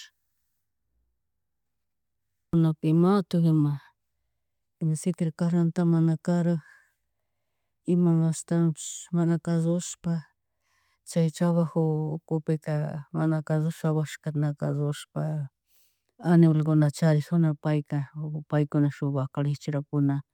Kunanka imatik ima siquiera karanta, mana karag, ima ashtawanpish, mana callushpa chay trabajo ukupika mana kallush na casllushpa animalkunata charijuna payka, paykunaka shuk vaca lecherakuna.